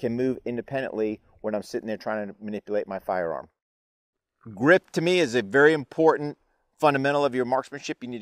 can move independently when I'm sitting there trying to manipulate my firearm. Grip to me is a very important fundamental of your marksmanship. You need